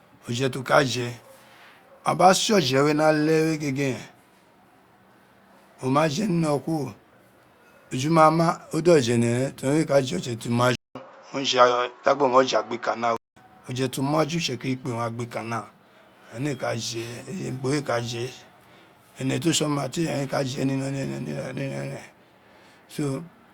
oje we ni ale we gege ren o ma fe nino kuro eyin ma ma o da oje ene eben teni éé ka fe oje to ma ju owun re tse ta kpe woun oje agbikana we oje to magu owun iysekiri kpe agbikana, ene éé ka je. iyemi kporo éé ka ji ene to tse omatie re owun re ka je ni iloli ene ni iva eren so.